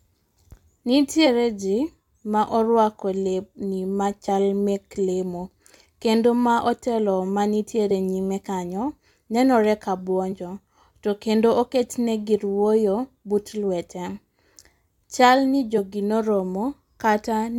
Nitiere ji ma orwako lewni machal mek lemo, kendo ma otel manitiere nyime kanyo nenore ka buonjo. To kendo oketne gir wuoyo but lwete. Chalni jogi noromo kata